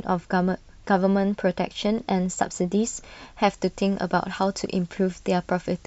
of gamer government protection and subsidies have to think about how to improve their